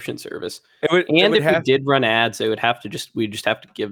service. Would, and if have, we did run ads, they would have to just we just have to give